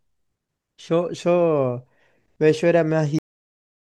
Yo, yo, ve, yo era más